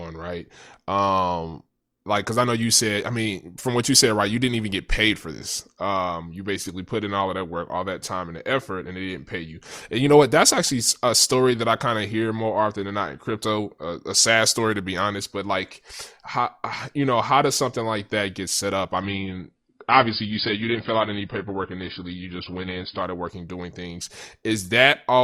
on, right? Um, like, because I know you said, I mean, from what you said, right, you didn't even get paid for this. Um, you basically put in all of that work, all that time and the effort, and it didn't pay you. And you know what? That's actually a story that I kind of hear more often than not in crypto. A, a sad story, to be honest, but like, how you know, how does something like that get set up? I mean, obviously you said you didn't fill out any paperwork initially you just went in started working doing things is that